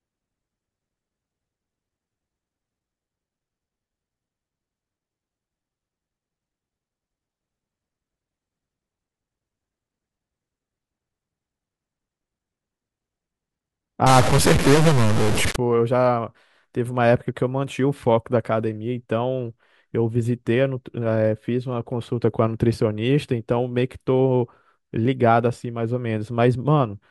Ah, com certeza, mano. Tipo, eu já teve uma época que eu mantive o foco da academia, então eu visitei, a nut- eh, fiz uma consulta com a nutricionista, então meio que tô ligado assim, mais ou menos. Mas, mano,